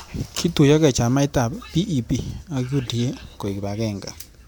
Kituyokei chamait ap PEP ak UDA koek kipagenge.